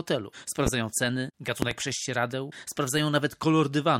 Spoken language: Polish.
hotelu. Sprawdzają ceny, gatunek prześcieradeł, sprawdzają nawet kolor dywanów.